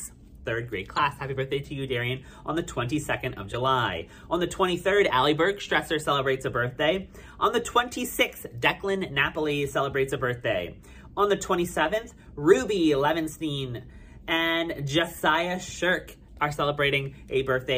third grade class. Happy birthday to you, Darian, on the 22nd of July. On the 23rd, Allie Stresser celebrates a birthday. On the 26th, Declan Napoli celebrates a birthday. On the 27th, Ruby Levinstein and Josiah Shirk are celebrating a birthday